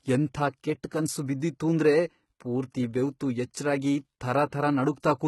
ಎಂಥಾ ಕೆಟ್ಟ್ ಕನ್ಸ್ ಬಿದ್ದಿತ್ತೂಂದ್ರೆ ಪೂರ್ತಿ ಬೆವ್ತು ಎಚ್ರಾಗಿ ಥರಥರ ನಡುಗ್ತಾ